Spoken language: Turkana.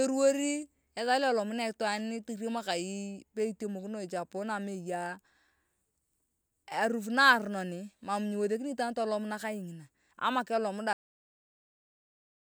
nyerunetori ethaaa lo elomunia itwaan toriam akai ichapuna ama eyei arufu na aronon mam nyiwethekini itwaan tolum nakai ngina ama keloma daang